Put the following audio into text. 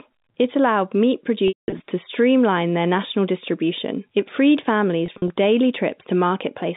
It allowed meat producers to streamline their national distribution. It freed families from daily trips to marketplaces